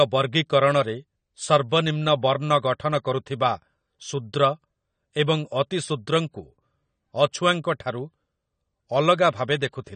ବର୍ଗୀକରଣରେ ସର୍ବନିମ୍ନ ବର୍ଣ୍ଣ ଗଠନ କରୁଥିବା ଶୂଦ୍ର ଏବଂ ଅତିଶୂଦ୍ରଙ୍କୁ ଅଛୁଆଁଙ୍କ ଠାରୁ ଅଲଗା ଭାବେ ଦେଖୁଥିଲେ